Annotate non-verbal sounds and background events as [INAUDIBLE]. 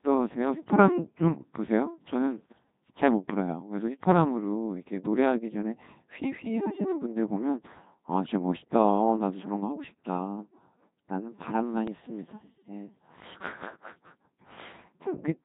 어떠세요? 휘파람 좀 부세요? 저는 잘 못 불어요. 그래서 휘파람으로 이렇게 노래하기 전에 휘휘 하시는 분들 보면 아, 진짜 멋있다. 나도 저런 거 하고 싶다. 라는 바람만 있습니다. 예. [LAUGHS] 참 그때